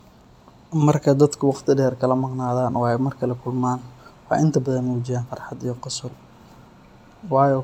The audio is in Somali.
Marka dadku waqti dheer kala maqnaadaan oo ay mar kale kulmaan, waxay inta badan muujiyaan farxad iyo qosol, waayo